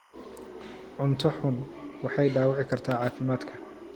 Cunto xun waxay dhaawici kartaa caafimaadka.